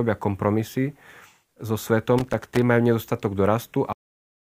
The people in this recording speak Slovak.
robia kompromisy so svetom, tak tie majú nedostatok dorastu a